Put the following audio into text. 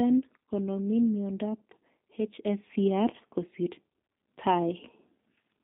konomin miondap HSCR kosir tie.